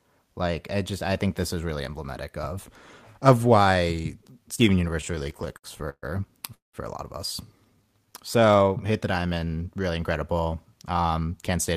Like, I just I think this is really emblematic of of why Steven Universe really clicks for for a lot of us. So, Hit the Diamond, really incredible. Um, can't say it